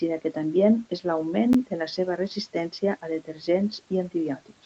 d'aquest ambient és l'augment de la seva resistència a detergents i antibiòtics.